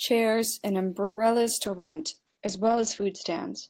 chairs and umbrellas to rent, as well as food stands.